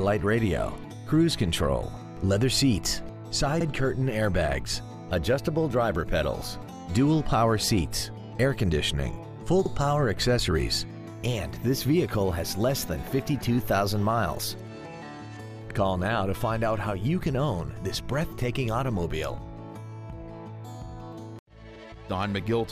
radio, cruise control, leather seats, side curtain airbags, adjustable driver pedals, dual power seats, air conditioning, full power accessories, and this vehicle has less than 52,000 miles. Call now to find out how you can own this breathtaking automobile. Don McGill